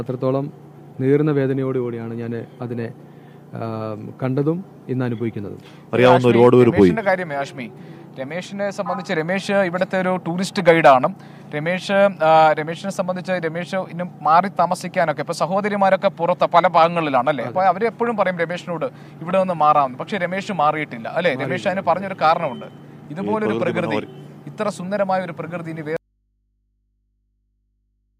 അത്രത്തോളം നീറുന്ന വേദനയോടുകൂടിയാണ് ഞാൻ അതിനെ കണ്ടതും ഇന്ന് അനുഭവിക്കുന്നതും അറിയാവുന്ന ഒരുപാട് പേര് പോയി കാര്യം ആഷ്മി സംബന്ധിച്ച് രമേഷ് ഇവിടുത്തെ ഒരു ടൂറിസ്റ്റ് ഗൈഡാണ് രമേഷ് രമേഷിനെ സംബന്ധിച്ച് രമേഷ് ഇന്നും മാറി താമസിക്കാനൊക്കെ ഇപ്പോൾ സഹോദരിമാരൊക്കെ പുറത്ത് പല ഭാഗങ്ങളിലാണ് അല്ലേ അപ്പോൾ അവരെപ്പോഴും എപ്പോഴും പറയും രമേഷിനോട് ഇവിടെ നിന്ന് മാറാമെന്ന് പക്ഷേ രമേഷ് മാറിയിട്ടില്ല അല്ലേ രമേഷ് അതിന് പറഞ്ഞൊരു കാരണമുണ്ട് ഇതുപോലൊരു പ്രകൃതി ഇത്ര സുന്ദരമായ ഒരു പ്രകൃതി ഇനി വേറെ തീർച്ചയായിട്ടും